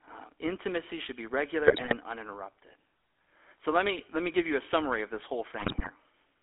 Uh, intimacy should be regular and uninterrupted. So let me, let me give you a summary of this whole thing here.